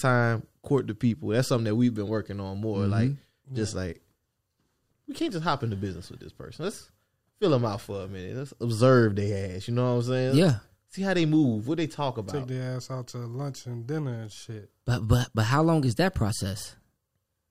time, court the people. That's something that we've been working on more. Mm-hmm. Like just yeah. like we can't just hop into business with this person. Let's fill them out for a minute. Let's observe their ass. You know what I'm saying? Yeah. See how they move. What they talk about. Take their ass out to lunch and dinner and shit. But but but how long is that process?